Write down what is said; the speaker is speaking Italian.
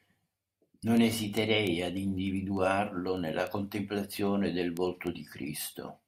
Non esiterei ad individuarlo nella contemplazione del volto di Cristo